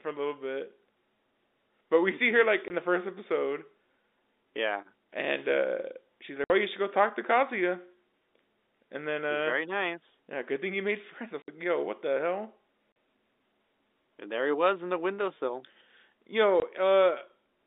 for a little bit. But we see her like in the first episode. Yeah. And uh, she's like, "Oh, you should go talk to Kazuya." And then uh, very nice. Yeah, good thing you made friends. I was like, "Yo, what the hell?" And there he was in the windowsill. Yo, uh,